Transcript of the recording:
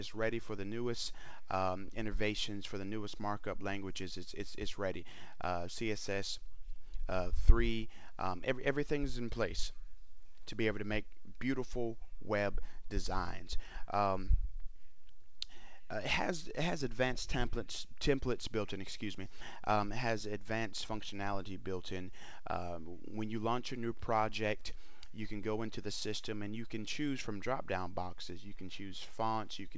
it's ready for the newest um, innovations for the newest markup languages it's, it's, it's ready uh, CSS uh, 3 um, every, everything's in place to be able to make beautiful web designs um, uh, it has has advanced templates templates built in. Excuse me, um, has advanced functionality built in. Um, when you launch a new project, you can go into the system and you can choose from drop down boxes. You can choose fonts, you can